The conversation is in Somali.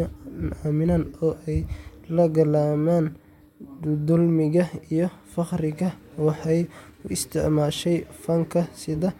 aaminaan, oo ay la dagaallamaan dulmiga iyo faqriga. Waxay u isticmaashay fanka sidii